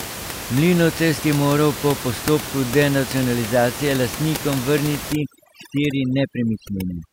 Mlinotest je moral po postopku denacionalizacije lastnikom vrniti štiri nepremičnine.